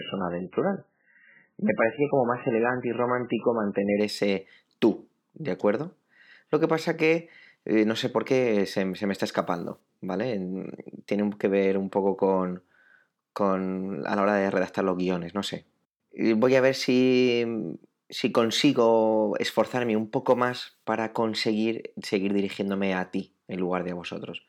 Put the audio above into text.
persona del plural. Me parecía como más elegante y romántico mantener ese tú, ¿de acuerdo? Lo que pasa que eh, no sé por qué se, me está escapando, ¿vale? Tiene que ver un poco con, a la hora de redactar los guiones, no sé. Voy a ver si, consigo esforzarme un poco más para conseguir seguir dirigiéndome a ti en lugar de a vosotros.